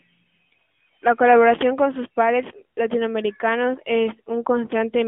La colaboración con sus pares latinoamericanos es, en contraste,